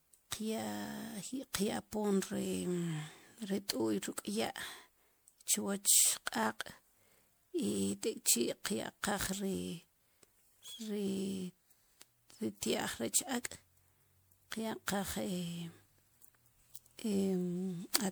qyapon ri t'u'y ruk' ya' chwoch q'aaq' i tek' chi qya'qaj ri ri ri tia'j rech ak' qya'qaj